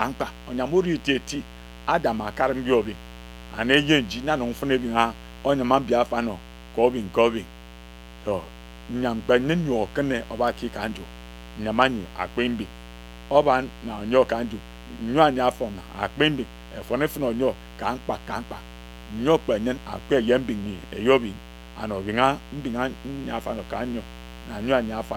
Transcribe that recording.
ka mkpak oyam etieti Adam akare mba obing and eje nji nanong fene ebingha onyama abi afarnor kor obing kor obing or nyam kpe nyin nyi okine onar ki ka nju nyam akpe mbing obar na nyor ka nju nyor anyi akpana afon mbing ofone fene onyor ka mkpa ka mkpa nyor kpe nyin akpi eye mbing nyi eyor bing and obinga mbinga anyi afarnor ka nyor na nyor nyi afarnor